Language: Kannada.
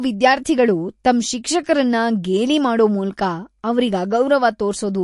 ವಿದ್ಯಾರ್ಥಿಗಳು ತಮ್ ಶಿಕ್ಷಕ್ರನ್ನ ಗೇಲಿ ಮಾಡೋ ಮೂಲ್ಕ ಅವ್ರಿಗ್ ಅಗೌರವ ತೋರ್ಸೋದು